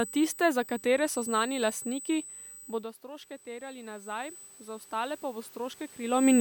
tiste, za katere so znani lastniki, bodo stroške terjali nazaj, za ostale pa bo stroške krilo